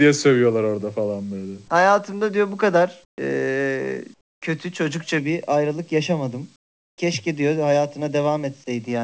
sövüyorlar orada falan böyle. Hayatımda diyor bu kadar e, kötü çocukça bir ayrılık yaşamadım. Keşke diyor hayatına devam etseydi